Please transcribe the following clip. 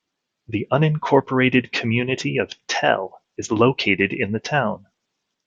The unincorporated community of Tell is located in the town.